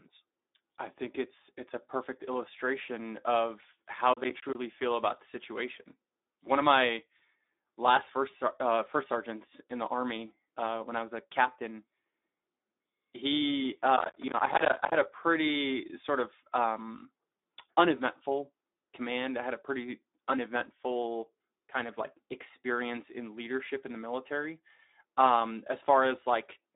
I think it's it's a perfect illustration of how they truly feel about the situation. One of mm-hmm. my last first uh, first sergeants in the army uh, when I was a captain, he uh, you know I had a I had a pretty sort of um, uneventful command. I had a pretty uneventful kind of like experience in leadership in the military um, as far as like